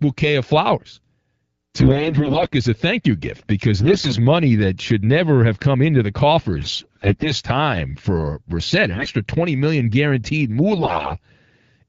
bouquet of flowers to Andrew Luck as a thank you gift because this is money that should never have come into the coffers at this time for Brissett. An extra twenty million guaranteed moolah